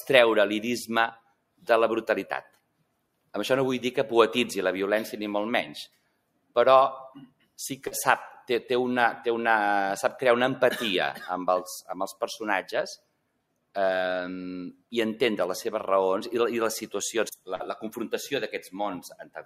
extreure l'irisme de la brutalitat. Amb això no vull dir que poetitzi la violència, ni molt menys, però sí que sap, té, té una, té una, sap crear una empatia amb els, amb els personatges, eh, i entendre les seves raons i, i les situacions. La, la confrontació d'aquests mons